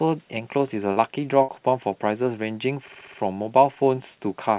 also enclosed is a lucky draw coupon for prizes ranging from mobile phones to